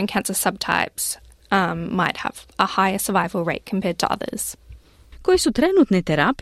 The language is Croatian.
cancer subtypes um, might have a higher survival rate compared to others. Koje su trenutne terapije